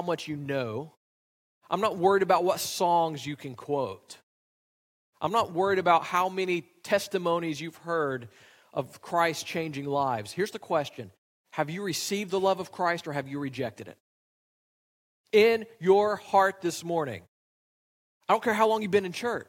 much you know. I'm not worried about what songs you can quote. I'm not worried about how many testimonies you've heard of Christ changing lives. Here's the question Have you received the love of Christ or have you rejected it? In your heart this morning, I don't care how long you've been in church.